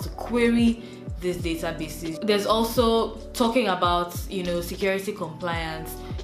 to query these databases there's also talking about you know security compliance